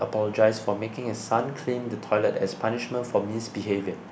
apologise for making his son clean the toilet as punishment for misbehaviour